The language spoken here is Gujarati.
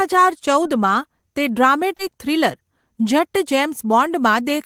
હજાર ચૌદમાં તે ડ્રામેટિક થ્રિલર 'જટ્ટ જેમ્સ બોન્ડ'માં